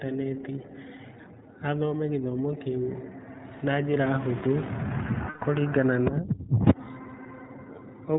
intaneti athome gĩthomo kĩu na njĩra hũthũ kũringana na,